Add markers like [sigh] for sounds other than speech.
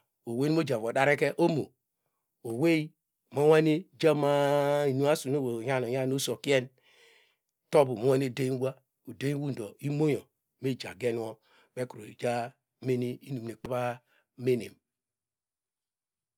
owey nu mo javo darake omo ewey monwane jama a- a- a- inu asu no owey onyam onyan oso okien tovu muwane dem wa udeny uwund imoyo meja genwo meja mene inum [unintelligible] menem.